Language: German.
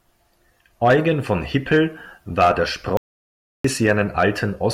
Eugen von Hippel war der Spross angesehenen alten